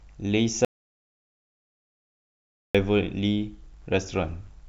Leisa Ravioli restaurant